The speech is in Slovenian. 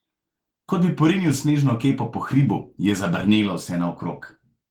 Kot bi porinil snežno kepo po hribu, je zabrnelo vse naokrog.